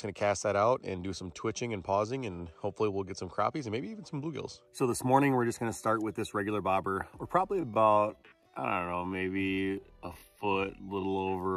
going to cast that out and do some twitching and pausing and hopefully we'll get some crappies and maybe even some bluegills. So this morning we're just going to start with this regular bobber. We're probably about, I don't know, maybe a foot, little over